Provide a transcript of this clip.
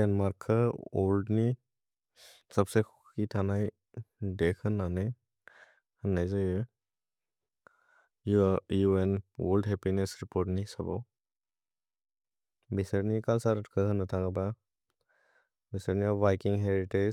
Denmark अ ओल्द्नि सब्से क्सुकि थनै देख नने, हन जे। उन् ओल्द् हप्पिनेस्स् रेपोर्त् नि सबो। भेसेद् नि काल् सरत् कज नत अग ब। भेसेद् नि अ विकिन्ग्